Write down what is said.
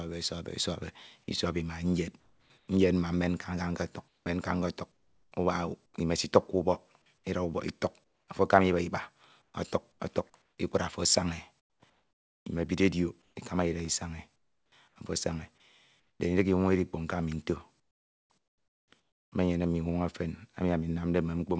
e, isọi e ima mmen nka nkotuk mmen nka nkọtuk ubak owu imesituk k'ubok ida ubok ituk afo akama iba iba ọtuk otuk ikura afo asañ emebid ediok ikamade ida isañ e ndin edieke edide inwoñ edo ikpoñ ke ami nto mmenyene mme inwoñ efen emi nnamde mme mkpo